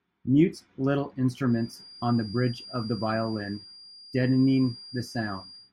Mutes little instruments on the bridge of the violin, deadening the sound.